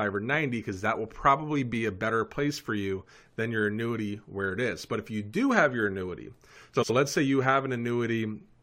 or 90, because that will probably be a better place for you than your annuity where it is. But if you do have your annuity, so let's say you have an annuity